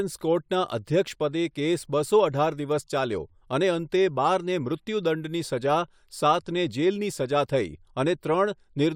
કોર્ટના અધ્યક્ષ પદે કેસ બસો અઢાર દિવસ ચાલ્યો અને અંતે બારને મૃત્યુદંડની સજા, સાતને જેલની સજા થઇ અને ત્રણ